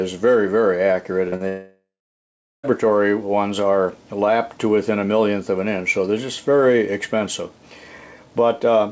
is very, very accurate and the, laboratory ones are lapped to within a millionth of an inch, so they're just very expensive. But uh,